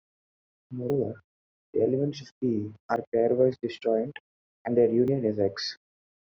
Moreover, the elements of "P" are pairwise disjoint and their union is "X".